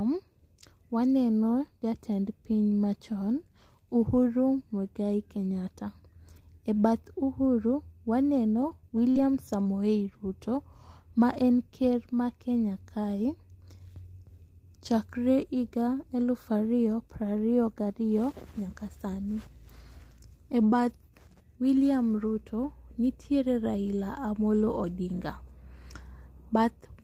waneno jatend piny machon Uhuru Muigai Kenyatta,e bath uhuru ,waneno william Samoei Ruto ma en ker ma kenya kae chakre higa eluf ariyo prariyo gariyo nyaka sani. E bath williiam Ruto nitiere Raila Amollo Odinga,e bath